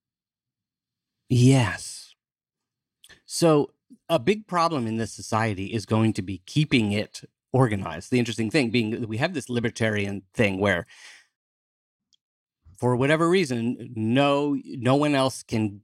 Yes. So, a big problem in this society is going to be keeping it organized. The interesting thing being that we have this libertarian thing where for whatever reason no no one else can